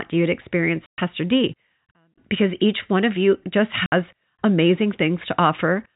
you to experience Pastor D, because each one of you just has amazing things to offer.